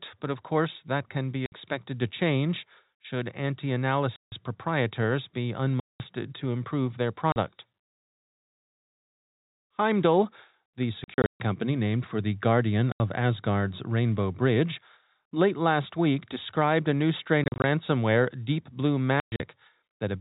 but of course, that can be expected to change should anti analysis proprietors be unmolested to improve their product. Heimdal, the security company named for the guardian of Asgard's Rainbow Bridge, late last week described a new strain of ransomware, Deep Blue Magic, that